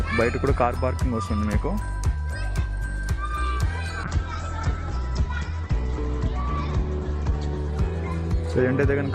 బయట కూడా car parking వస్తుంది మీకు సో ఏంటైతే కనుక